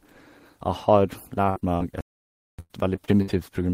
Jeg har lært meg et veldig primitivt